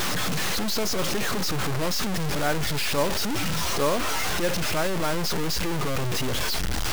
Zusatzartikel zur Verfassung der Vereinigten Staaten dar, der die Freie Meinungsäußerung garantiert.